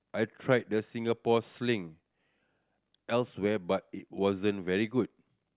I tried the Singapore Sling elsewhere but it wasn't very good